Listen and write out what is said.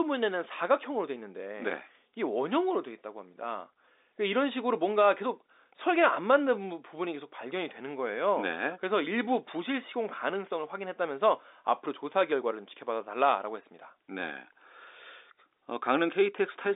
사각형으로 돼 있는데 네. 이 원형으로 돼 있다고 합니다. 그러니까 이런 식으로 뭔가 계속 설계를안 맞는 부분이 계속 발견이 되는 거예요. 네. 그래서 일부 부실 시공 가능성을 확인했다면서 앞으로 조사 결과를 지켜봐 달라라고 했습니다. 네. 어, 강릉 KTX